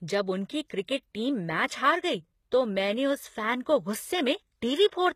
जब उनकी cricket team match हार गई तो मैंने उस फैन को गुस्से में टीवी फोड़ते